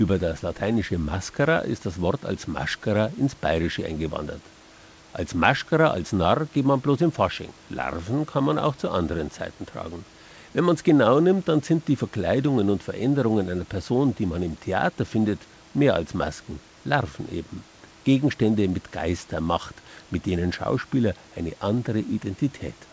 Über das lateinische Maskara ist das Wort als Maschkara ins Bayerische eingewandert. Als Maschkara, als Narr geht man bloß im Fasching. Larven kann man auch zu anderen Zeiten tragen. Wenn man es genau nimmt, dann sind die Verkleidungen und Veränderungen einer Person, die man im Theater findet, mehr als Masken, Larven eben. Gegenstände mit Geistermacht, mit denen Schauspieler eine andere Identität